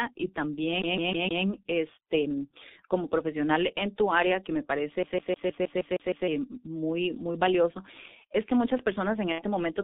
y también este, como profesional en tu área que me parece em, muy, muy valioso es que muchas personas en este momento